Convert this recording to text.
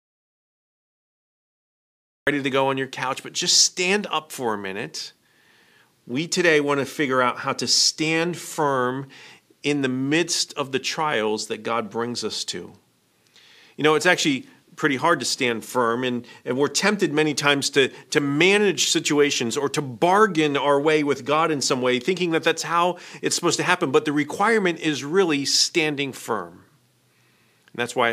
ready to go on your couch, but just stand up for a minute. We today want to figure out how to stand firm in the midst of the trials that God brings us to. You know, it's actually pretty hard to stand firm, and, and we're tempted many times to, to manage situations or to bargain our way with God in some way, thinking that that's how it's supposed to happen. But the requirement is really standing firm. And that's why I